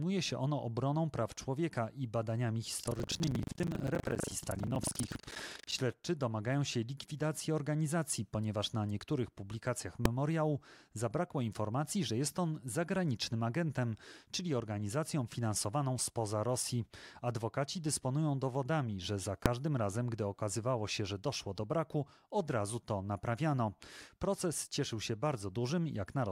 Zajmuje się ono obroną praw człowieka i badaniami historycznymi, w tym represji stalinowskich. Śledczy domagają się likwidacji organizacji, ponieważ na niektórych publikacjach Memoriału zabrakło informacji, że jest on zagranicznym agentem, czyli organizacją finansowaną spoza Rosji. Adwokaci dysponują dowodami, że za każdym razem, gdy okazywało się, że doszło do braku, od razu to na naprawiano. Proces cieszył się bardzo dużym, jak na